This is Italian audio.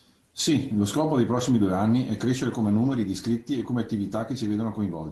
Sì, lo scopo dei prossimi due anni è crescere come numeri di iscritti e come attività che ci vedono coinvolti.